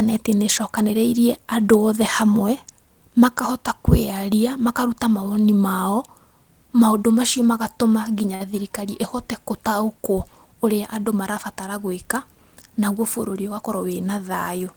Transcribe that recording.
Intaneti nĩ icokanĩrĩirie andũ othe hamwe, makahota kũĩnyaria, makaruta mawoni mao, maũndũ macio magatũma nginya thirikari ĩhote gũtaũkwo ũrĩa andũ marabatara gwĩka naguo bũrũri ũgakorwo wĩna thayu